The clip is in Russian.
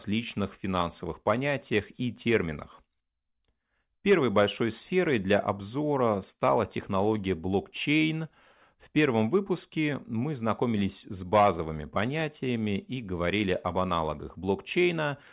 различных финансовых понятиях и терминах. Первой большой сферой для обзора стала технология блокчейн – в первом выпуске мы знакомились с базовыми понятиями и говорили об аналогах блокчейна